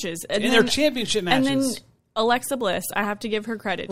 And, and then, they're championship matches. And then Alexa Bliss, I have to give her credit. Right.